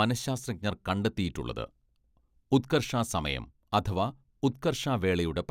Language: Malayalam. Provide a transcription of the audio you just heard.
മനഃശാസ്ത്രജ്ഞർ കണ്ടെത്തിയിട്ടുള്ളത് ഉത്കർഷാസമയം അഥവാ ഉത്കർഷാവേളയുടെ